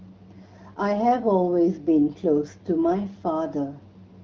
I have always been close to my father